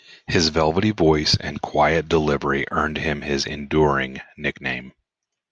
His velvety voice and quiet delivery earned him his enduring nickname.